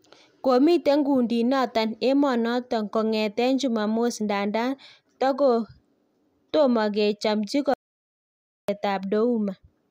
Komiten kundiit noton emon noton kongeten chumamos ndanda tomokechamchi ab Douma